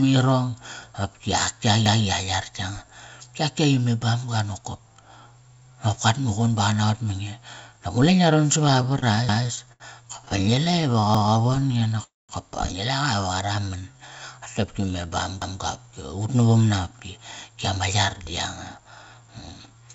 irong. Kopk i ak yak i a yar yanga. Qopki ak kai me bamga nokop. Nop kat muqun ba qa naqot mange Nak ngu la ngia ron savavatas, kop pa ngi la i qa von nge nokop pa ngi la qa iva qa raman. Tote opki me bamga opki ut navam na opki, opki ama yar di yanga. Ki me ak kai